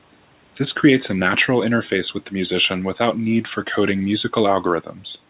This creates a natural interface with the musician without need for coding musical algorithms.